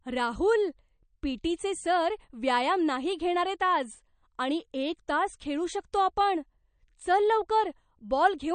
राहुल! पी.टी.चे सर व्यायाम नाही घेणारेत आज आणि एक तास खेळू शकतो आपण! चल लवकर, बॉल घेऊन